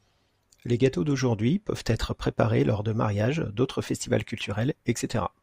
Les gâteaux d'aujourd'hui peuvent être préparés lors de mariages, d'autres festivals culturels, etc.